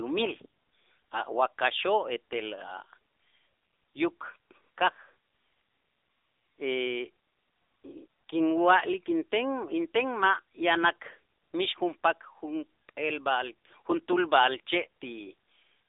uyumil a' wakaxoo' etel a' yuk kaj kinwa'lik inten inten ma' ya nak mix junpak junp'eel b'a'al juntuul b'a'alche' ti